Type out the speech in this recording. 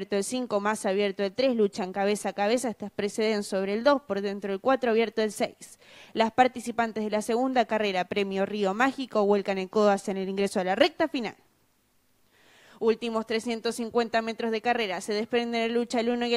el 5, más abierto el 3, luchan cabeza a cabeza, estas preceden sobre el 2, por dentro del 4, abierto el 6. Las participantes de la segunda carrera, Premio Río Mágico, vuelcan el codo, hacen el ingreso a la recta final. Últimos 350 metros de carrera, se desprenden en lucha el 1 y